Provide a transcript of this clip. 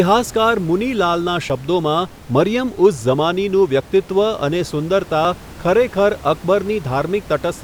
ઈતિહાસકાર મુની લાલના શબ્દોમાં, 'મરિયમ ઉઝ ઝમાનીનું વ્યક્તિત્વ અને સુંદરતા ખરેખર અકબરની ધાર્મિક તટસ્થતા